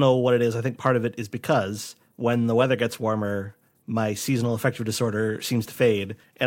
know what it is. I think part of it is because when the weather gets warmer, my seasonal affective disorder seems to fade, and